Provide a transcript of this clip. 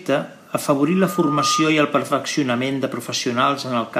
afavorir la formació i el perfeccionament de professionals en el